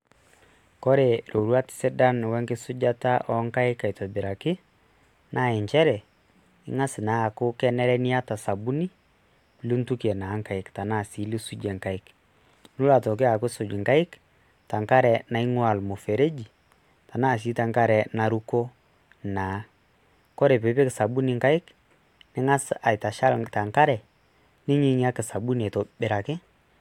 Ore rorwuat sida wenkisujata oo nkaik aitobiraki na njere ,ingas naa aku kenare niata osabuni lintukie naa nkaik tanaa ilo aku isuj nkaik te nkare naingua ormusereji tanaoshi tenkare naruko ore peipik osabuni nkaik ningasa aitashal tenkare, ningasa angingiaki osabuni ashu